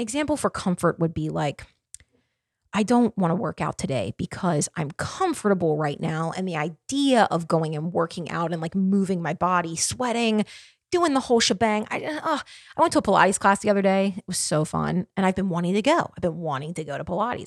example for comfort would be like, I don't want to work out today because I'm comfortable right now. And the idea of going and working out and like moving my body, sweating, doing the whole shebang. I, oh, I went to a Pilates class the other day. It was so fun. And I've been wanting to go. I've been wanting to go to Pilates.